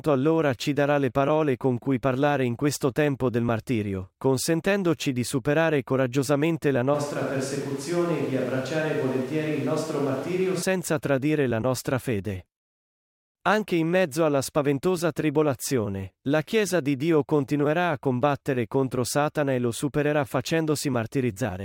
allora ci darà le parole con cui parlare in questo tempo del martirio, consentendoci di superare coraggiosamente la nostra persecuzione e di abbracciare volentieri il nostro martirio senza tradire la nostra fede. Anche in mezzo alla spaventosa tribolazione, la Chiesa di Dio continuerà a combattere contro Satana e lo supererà facendosi martirizzare.